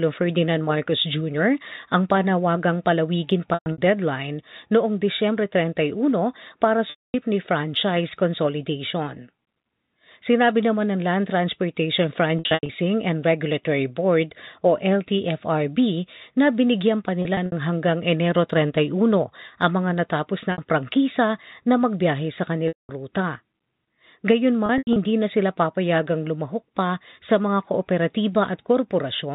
Ferdinand Marcos Jr. ang panawagang palawigin pa ang deadline noong Disyembre 31 para sa jeepney franchise consolidation. Sinabi naman ng Land Transportation Franchising and Regulatory Board o LTFRB na binigyan pa nila ng hanggang Enero 31 ang mga natapos na ang prangkisa na magbiyahe sa kanilang ruta. Gayunman, hindi na sila papayagang lumahok pa sa mga kooperatiba at korporasyon